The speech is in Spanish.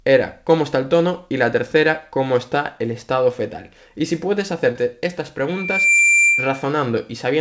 era cómo está el tono y la tercera cómo está el estado fetal. Y si puedes hacerte estas preguntas razonando y sabiendo